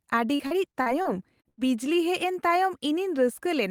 ᱟᱹᱰᱤ ᱜᱷᱟᱹᱲᱤᱡᱽ ᱛᱟᱭᱚᱢ ᱵᱤᱡᱽᱞᱤ ᱦᱮᱡ ᱮᱱ ᱛᱟᱭᱚᱢ ᱤᱧᱤᱧ ᱨᱟᱹᱥᱠᱟᱹ ᱞᱮᱱᱟ